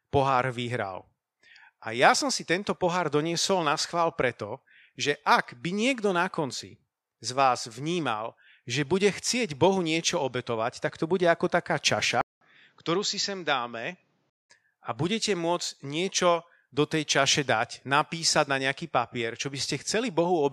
pohár vyhral. A ja som si tento pohár doniesol na schvál preto, že ak by niekto na konci z vás vnímal, že bude chcieť Bohu niečo obetovať, tak to bude ako taká čaša, ktorú si sem dáme a budete môcť niečo do tej čaše dať, napísať na nejaký papier, čo by ste chceli Bohu